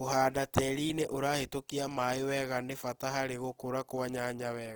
kũhanda tĩĩri-inĩ urahĩtũkia maĩ wega ni bata harĩ gũkũra kwa nyanya wega